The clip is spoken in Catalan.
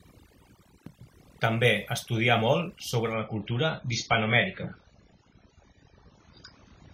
També estudià molt sobre la cultura d'Hispanoamèrica.